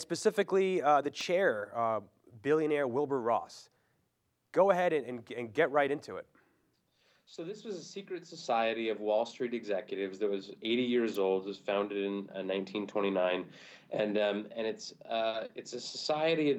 specifically, uh, the chair, uh, billionaire Wilbur Ross. Go ahead and, and, and get right into it. So this was a secret society of Wall Street executives that was 80 years old. It was founded in uh, 1929, and um, and it's uh, it's a society